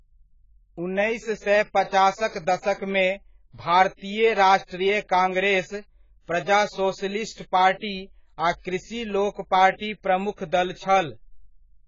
उन्नैस सए पचासक दशकमे, भारतीय राष्ट्रीय कांग्रेस, प्रजा सोशलिस्ट पार्टी आ कृषि लोक पार्टी प्रमुख दल छल।